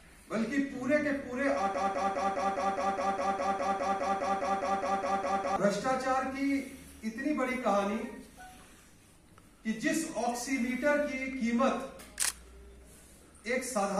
बल्कि पूरे के पूरे आटे भ्रष्टाचार की इतनी बड़ी कहानी कि जिस ऑक्सीमीटर की कीमत एक साधारण